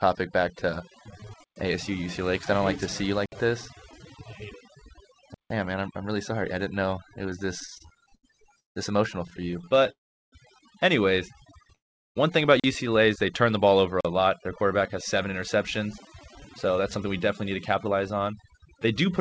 topic back to ASU UCLA because I don't like to see you like this. I hate it. Damn, man, I'm, I'm really sorry. I didn't know it was this this emotional for you. But, anyways, one thing about UCLA is they turn the ball over a lot. Their quarterback has seven interceptions, so that's something we definitely need to capitalize on. They do put